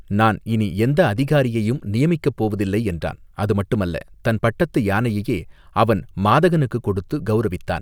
நான் இனி எந்த அதிகாரியையும் நியமிக்கப் போவதில்லை என்றான் அது மட்டுமல்ல தன் பட்டத்து யானையையே அவன் மாதகனுக்கு கொடுத்து கௌரவித்தான்.